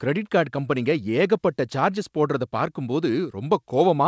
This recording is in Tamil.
கிரெடிட் கார்ட் கம்பெனிங்க ஏகப்பட்ட சார்ஜஸ் போடுறத பார்க்கும்போது ரொம்ப கோவமா